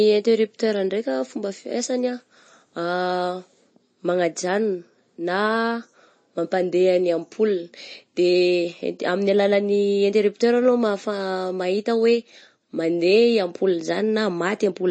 interipteur ndraika, fomba fihasagny ah, manajanona na mampandeha ny ampola, de amin'ny alalany interipteur aloha ma-afa mahita hoe mandehy i ampola izany na maty i ampola